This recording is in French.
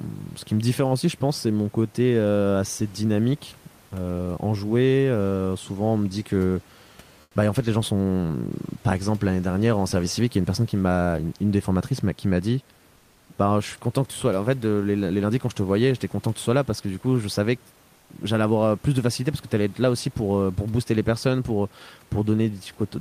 ce qui me différencie, je pense, c'est mon côté euh, assez dynamique, euh, enjoué. Euh, souvent, on me dit que. Bah, en fait, les gens sont. Par exemple, l'année dernière, en service civique, il y a une personne qui m'a. Une, qui m'a dit bah, Je suis content que tu sois là. En fait, les, lundis, quand je te voyais, j'étais content que tu sois là parce que du coup, je savais que j'allais avoir plus de facilité parce que tu allais être là aussi pour, booster les personnes, pour, pour donner des